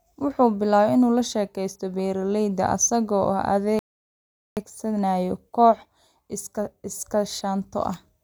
Waxa uu bilaabay in uu la shaqeeyo beeralayda isaga oo adeegsanaya kooxo iskaashato ah.